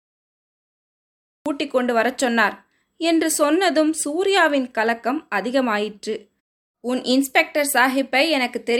கூட்டிக் கொண்டு வரச் சொன்னார் என்று சொன்னதும் சூர்யாவின் கலக்கம் அதிகமாயிற்று உன் இன்ஸ்பெக்டர் சாஹிப்பை எனக்கு